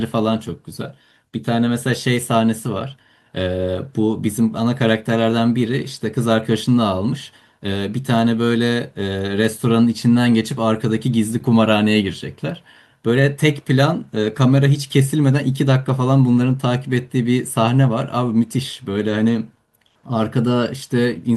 falan çok güzel. Bir tane mesela şey sahnesi var. Ee, bu bizim ana karakterlerden biri işte kız arkadaşını da almış. Ee, bir tane böyle e, restoranın içinden geçip arkadaki gizli kumarhaneye girecekler. Böyle tek plan e, kamera hiç kesilmeden 2 dakika falan bunların takip ettiği bir sahne var. Abi müthiş böyle hani Arkada işte